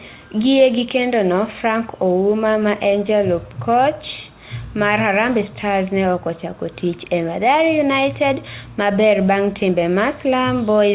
Gie kindeno, Frank Ouna ma ne en jalup koch mar Harambee Stars ne ok ochako tich e Mathare United maber bang timbe ma Slam Boys